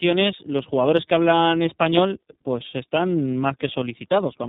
peticiones, los jugadores que hablan español, pues están más que solicitados. Vamos